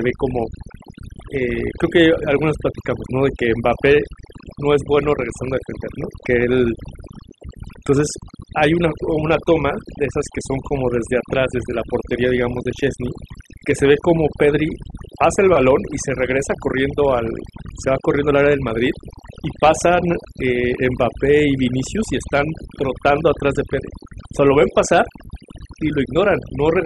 ve como, eh, creo que algunos platicamos, ¿no? De que Mbappé no es bueno regresando a defender, ¿no? Que él entonces, hay una, una toma de esas que son como desde atrás, desde la portería, digamos, de Chesney, que se ve como Pedri pasa el balón y se regresa corriendo al, se va corriendo al área del Madrid y pasan eh, Mbappé y Vinicius y están trotando atrás de Pedri. O sea, lo ven pasar y lo ignoran, no